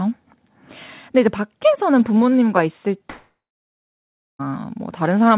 근데 이제 밖에서는 부모님과 있을 때 자리나 뭐 다른